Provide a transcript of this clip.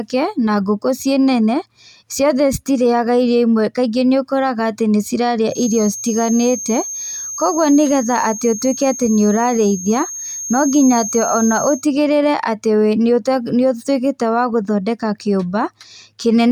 ciake, na ngũkũ ciĩnene , ciothe citirĩga irio imwe, kaingĩ nĩ ũkoraga atĩ nĩcirarĩa irio citiganĩte, kũoguo nĩgetha atĩ ũtuĩke atĩ nĩ ũrarĩithia, no nginya atĩ ũtigĩrĩre atĩ nĩũtuĩkĩte wa gũthondeka kĩũmba kĩnene